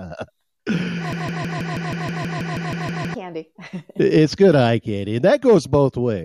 candy. it's good eye candy. And that goes both ways.